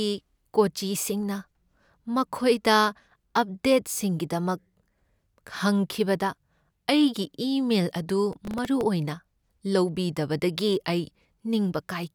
ꯀꯣꯆꯤꯁꯤꯡꯅ ꯃꯈꯣꯏꯗ ꯑꯞꯗꯦꯠꯁꯤꯡꯒꯤꯗꯃꯛ ꯍꯪꯈꯤꯕꯗ ꯑꯩꯒꯤ ꯏꯃꯦꯜ ꯑꯗꯨ ꯃꯔꯨ ꯑꯣꯏꯅ ꯂꯧꯕꯤꯗꯕꯗꯒꯤ ꯑꯩ ꯅꯤꯡꯕ ꯀꯥꯏꯈꯤ